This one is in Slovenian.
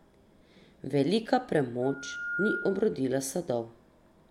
Velika premoč ni obrodila sadov.